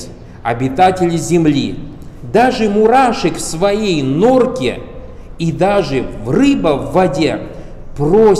обитатели земли, даже мурашек в своей норке и даже в рыба в воде просят